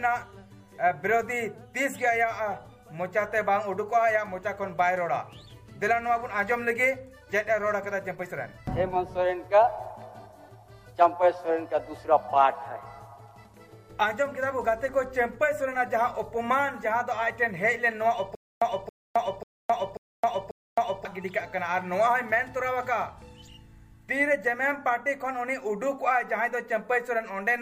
रेना विरोधी तीस गी आया मोचाते बांग उडुको आया मोचा खन बाय रोड़ा दिला नोआ बुन आजम लगे जेट रोड़ा कदा चम्पई सोरेन हेमंत सोरेन का चम्पई का दूसरा पार्ट है ᱟᱸᱡᱚᱢ ᱠᱮᱫᱟ ᱵᱚ ᱜᱟᱛᱮ ᱠᱚ ᱪᱮᱢᱯᱟᱭ ᱥᱚᱨᱮᱱᱟ ᱡᱟᱦᱟᱸ ᱚᱯᱚᱢᱟᱱ ᱡᱟᱦᱟᱸ ᱫᱚ ᱟᱡ ᱴᱷᱮᱱ ᱦᱮᱡ ᱞᱮᱱ ᱱᱚᱣᱟ ᱚᱯᱚᱢᱟᱱ ᱜᱤᱰᱤ ᱠᱟᱜ ᱠᱟᱱᱟ ᱟᱨ ᱱᱚᱣᱟ ᱦᱚᱸᱭ ᱢᱮᱱ ᱛᱚᱨᱟᱣ ᱟᱠᱟᱫ तीर जेएमएम पार्टी खन उनी उडुकवा जहां दो चंपई सोरेन ओंडेना